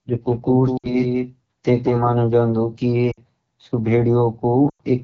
कुकुर जो छी भेड़िया की